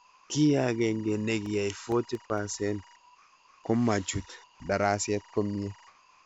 Kiy ag'eng'e nekiyai 40% komachut daraset komie